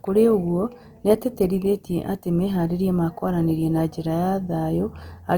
kũrĩ ũguo, nĩ atĩtĩrithĩtie atĩ nĩ meharĩirie kwaranĩria na njĩra ya thayũ